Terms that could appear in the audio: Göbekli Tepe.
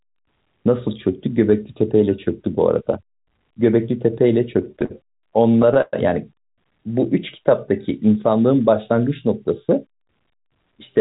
Nasıl çöktü? Göbekli Tepe ile çöktü bu arada. Göbekli Tepe ile çöktü. Onlara yani bu üç kitaptaki insanlığın başlangıç noktası işte